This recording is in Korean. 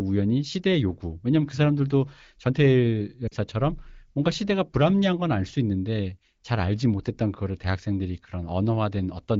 우연히 시대의 요구. 왜냐하면 그 사람들도 전태일 열사처럼 뭔가 시대가 불합리한 건 알 수 있는데 잘 알지 못했던 그거를 대학생들이 그런 언어화된 어떤